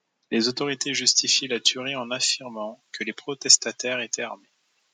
Les autorités justifient la tuerie en affirmant que les protestataires étaient armés.